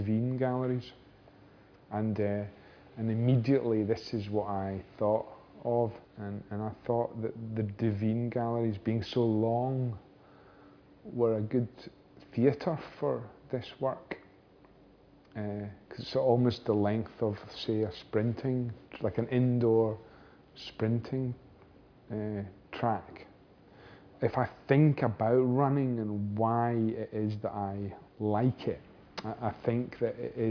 Duveen galleries, and uh, and immediately this is what I thought of, and and I thought that the Duveen galleries being so long were a good theatre for this work because uh, it's almost the length of, say, a sprinting, like an indoor sprinting uh, track. If I think about running and why it is that I like it, I, I think that it is